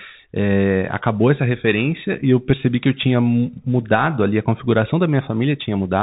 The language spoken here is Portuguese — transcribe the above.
é, acabou essa referência e eu percebi que eu tinha mudado ali, a configuração da minha família tinha mudado.